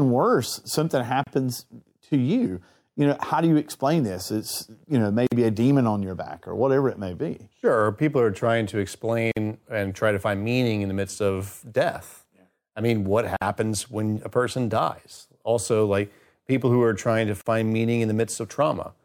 worse, something happens to you. You know, how do you explain this? It's, you know, maybe a demon on your back or whatever it may be. Sure. People are trying to explain and try to find meaning in the midst of death. Yeah. I mean, what happens when a person dies? Also, like people who are trying to find meaning in the midst of trauma,